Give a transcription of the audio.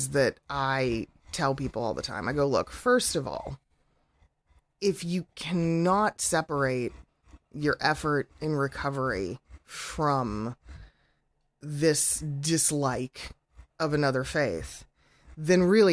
that I tell people all the time. I go, look, first of all, if you cannot separate your effort in recovery from this dislike of another faith, then really